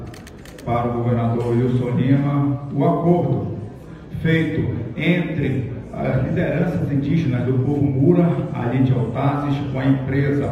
para o governador Wilson Lima o acordo feito entre as lideranças indígenas do povo Mura, ali de Altazes, com a empresa